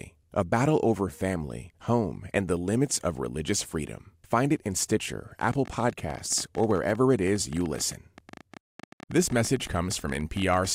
A battle over family, home, and the limits of religious freedom. Find it in Stitcher, Apple Podcasts, or wherever it is you listen. This message comes from NPR